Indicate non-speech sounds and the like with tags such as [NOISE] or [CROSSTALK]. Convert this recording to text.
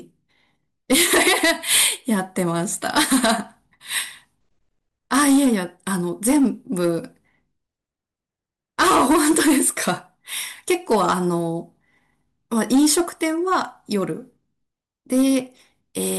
[LAUGHS] やってました。[LAUGHS] あ、いやいや、あの、全部、あ、本当ですか。結構、あの、まあ、飲食店は夜。で、え